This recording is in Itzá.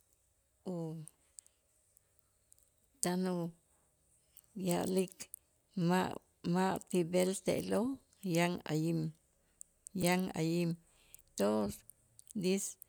u- tanu ya'lik ma'- ma' ti b'el te'lo' yan ayim yan ayim todos dis-